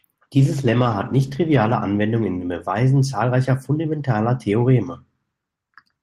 Dieses Lemma hat nichttriviale Anwendungen in den Beweisen zahlreicher fundamentaler Theoreme.